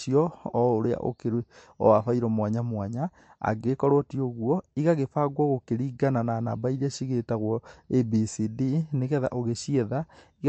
wacio o wa bairo mwanya mwanya, angĩgĩkorwo ti ũguo igagĩbangwo kũringana na namba irĩa cĩgĩtagwo A B C D, nĩgetha ũgĩcietha